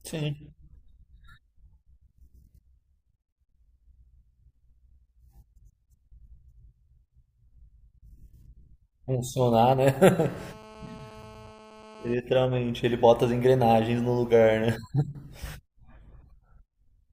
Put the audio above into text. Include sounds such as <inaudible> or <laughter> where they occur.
Sim, funcionar, né? <laughs> Literalmente, ele bota as engrenagens no lugar, né?